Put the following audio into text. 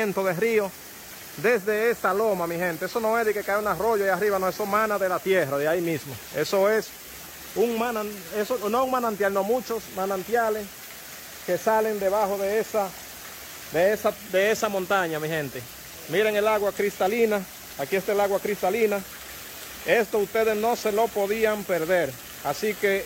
de ríos desde esa loma, mi gente. Eso no es de que cae un arroyo ahí arriba, no, eso mana de la tierra, de ahí mismo. Eso es un eso, no un manantial, no muchos manantiales que salen debajo de esa, de esa, de esa montaña, mi gente. Miren el agua cristalina, aquí está el agua cristalina. Esto ustedes no se lo podían perder. Así que